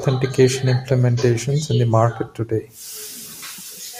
eAuthentication implementations in the market today.